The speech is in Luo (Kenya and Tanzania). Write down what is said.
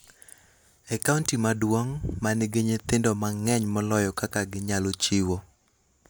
e kaonti maduong� ma nigi nyithindo mang�eny moloyo kaka ginyalo chiwo.